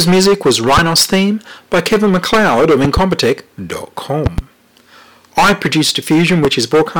music was Rhinos Theme by Kevin MacLeod of Incompetech.com. I produce Diffusion, which is broadcast